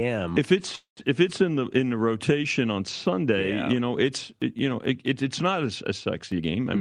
a.m., if it's if it's in the in the rotation on Sunday, yeah. you know it's you know it, it, it's not as, as sexy a game. I mean,